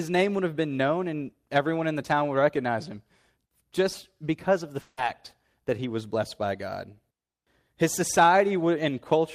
name would have been known and everyone in the town would recognize him just because of the fact that he was blessed by God. His society would, and culture